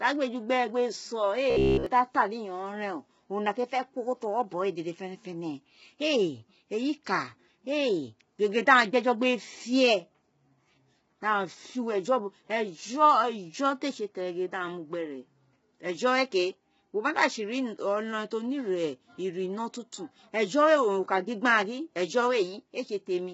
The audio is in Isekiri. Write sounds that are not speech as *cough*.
a gbé eju gbere gbé sọ *hesitation* o da ta ni iyonghon ren o, owun no kan owun éè ge kó ogho wé dédé ni obon wé dede fenefene, é éyi ika gégé di aghan gbé eju gbé fi e di aghan fi e *hesitation* efo ti éè sé tere ni eyé di aghan mu gbere ejo wé ké, wo ma da si oma ti o ne irẹ inọ tuntun ejọ wé éè sè ti emi,